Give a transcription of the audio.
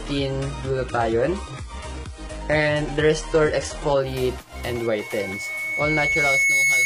glutathione, and the restore exfoliate and whitens all naturals, no